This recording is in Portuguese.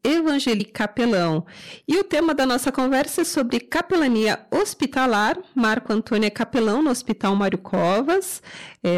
evangelista e capelão. E o tema da nossa conversa é sobre capelania hospitalar. Marco Antônio é capelão no Hospital Mário Covas, é,